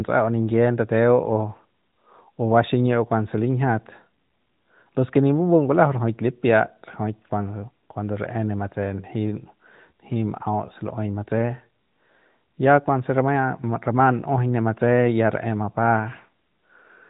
bantsa'au niyie ndateu o o baxiñi'iu kuanse linjiat los ke nip mbubu ngul'ajau rajuik lipiat rajuk kua kuando rae ne matse'e nji nji m'au se lu'uey matse ya kuanse ramia rama n'ujuñ ne matse ya ra'e mapa